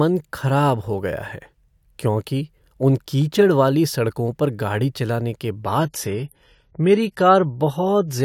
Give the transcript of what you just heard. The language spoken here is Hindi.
मन खराब हो गया है, क्योंकि उन कीचड़ वाली सड़कों पर गाड़ी चलाने के बाद से मेरी कार बहुत